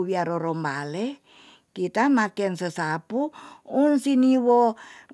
wia roron bale, kita maken sesapu un siniwo